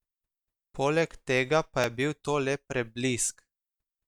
Poleg tega pa je bil to le preblisk.